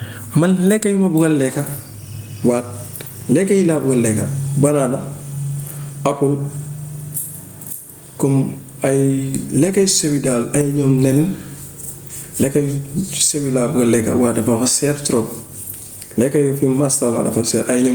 Man lekk yi ma bugg a lekka waaw lekk yii laa bugg a lekka banaana apple comme ay lekk yu sew yi daal ay ñoom nen lekka yu sew yi laa bugg a lekka waaye dafa seer trop. Lekka yooyu kay masha allah dafa seer ay ñoom